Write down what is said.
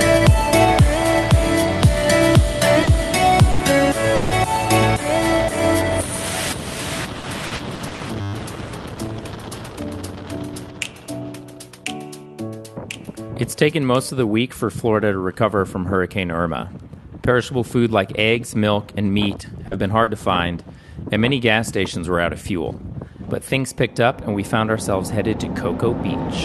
It's taken most of the week for Florida to recover from Hurricane Irma. Perishable food like eggs, milk, and meat have been hard to find, and many gas stations were out of fuel. But things picked up, and we found ourselves headed to Cocoa Beach.